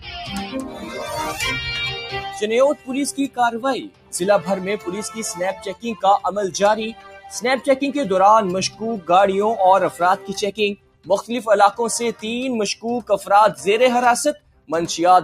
police کی کاروائی ضلع بھر میں پولیس کی سنیپ چیکنگ کا عمل جاری سنیپ چیکنگ کے دوران مشکوک گاڑیوں اور افراد کی چیکنگ مختلف علاقوں سے تین مشکوک افراد زیر حراست منشیات